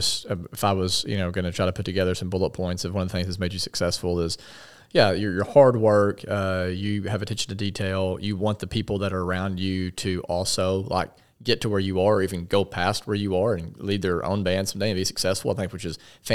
just, if I was, you know, going to try to put together some bullet points of one of the things that's made you successful is yeah, your, your hard work, uh, you have attention to detail. You want the people that are around you to also like get to where you are, or even go past where you are and lead their own band someday and be successful, I think, which is